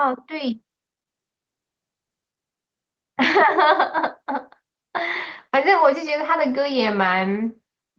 对。反正我就觉得他的歌也蛮